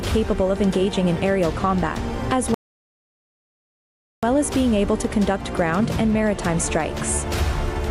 capable of engaging in aerial combat, as well as being able to conduct ground and maritime strikes.